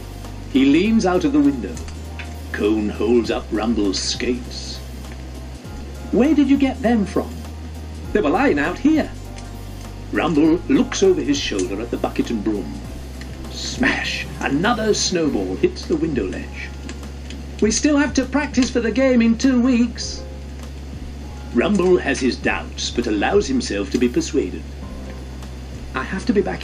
He leans out of the window. Cone holds up Rumble's skates. Where did you get them from? They were lying out here. Rumble looks over his shoulder at the bucket and broom. Smash! Another snowball hits the window ledge. We still have to practice for the game in two weeks. Rumble has his doubts, but allows himself to be persuaded. I have to be back